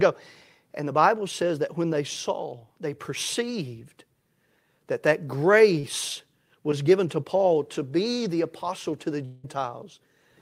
go. And the Bible says that when they saw, they perceived that that grace was given to Paul to be the apostle to the Gentiles.